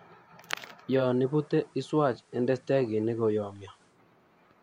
Yon ibute iswach inde stekinik koyomyo.